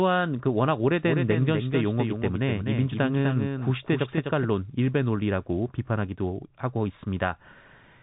또한 그 워낙 오래된 냉전 시대 용어기 때문에 이 민주당은 구시대적 색깔론, 일베 논리라고 비판하기도 하고 있습니다.